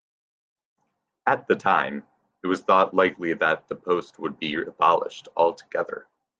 At the time, it was thought likely that the post would be abolished altogether.